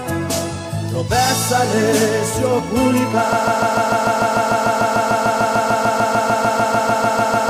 Tropeça nesse orgulho